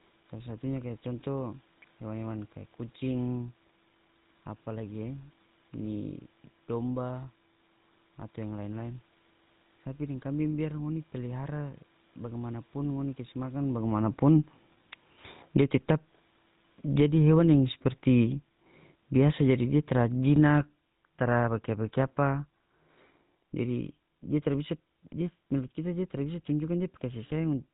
salah satunya kaya contoh hewan-hewan kaya kucing apalagi e ini domba atau yang lain-lain sapi deng kambing biar ngoni pelihara bagimana pun ngoni kasi makan bagimana pun dia tetap jadi hewan yang seperti biasa jadi dia tara jinak tara bakiapa-bakiapa jadi dia tara bisa dia menurut kita dia tara bisa tunjukan dia pe kasih sayang